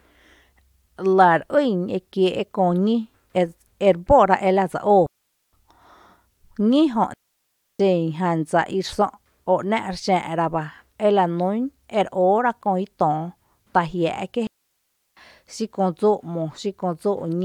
Lⱥ e re ýn ekiee’ köö ñí ere bóra e la dse óo ñí jö xen jan dsa i ‘nⱥ’ ere sö’ o ‘nⱥ’ re xⱥⱥ’ rá bá ela nún ere óora köö ñí töó ta jiáa’ kié’ xí köö dsoo’ ´mo xí köö dsóo’